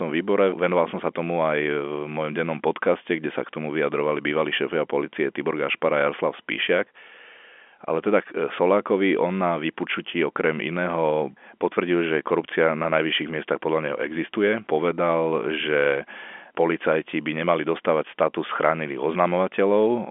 výbore. Venoval som sa tomu aj e, v mojom dennom podcaste, kde sa k tomu vyjadrovali bývalí šéfia policie Tibor Gašpar a Jaroslav Spíšiak. Ale teda e, Solákovi on na vypočutí okrem iného potvrdil, že korupcia na najvyšších miestach podľa neho existuje. Povedal, že policajti by nemali dostávať status chránených oznamovateľov,